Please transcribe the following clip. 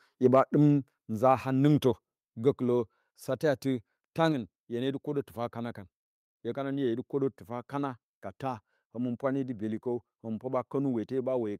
hye ɓa ɗɨm. hye ɓa ɗɨm nza hanɨngtə, gəkɨlə sate atɨ taangɨn, hye ne dɨ kwoɗə tɨfa kana hye kana niyo hye dɨ kwoɗatur tɨfa kana ka taa, həmɨnpwa ne dɨ byeli kəw, həmɨnpwa ɓa kanu wete, hye ɓa weyo